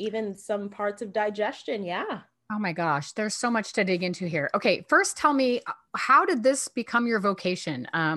even some parts of digestion yeah oh my gosh there's so much to dig into here okay first tell me uh, how did this become your vocation um,